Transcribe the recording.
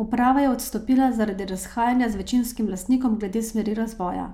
Uprava je odstopila zaradi razhajanja z večinskim lastnikom glede smeri razvoja.